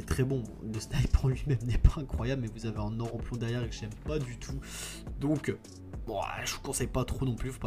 très bon, le sniper en lui-même n'est pas incroyable, mais vous avez un or en plomb derrière et que j'aime pas du tout. Donc, bon, je vous conseille pas trop non plus, faut pas